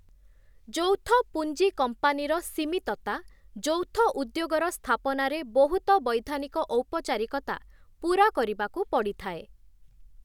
ଯୌଥ ପୁଞ୍ଜି କମ୍ପାନୀର ସୀମିତତା ଯୌଥଉଦ୍ୟୋଗର ସ୍ଥାପନାରେ ବହୁତ ବୈଧାନିକ ଔପଚାରିକତା ପୁରା କରିବାକୁ ପଡ଼ିଥାଏ ।